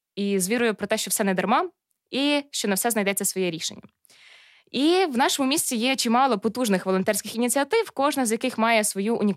і з вірою про те, що все не дарма, і що на все знайдеться своє рішення. І в нашому місті є чимало потужних волонтерських ініціатив, кожна з яких має свою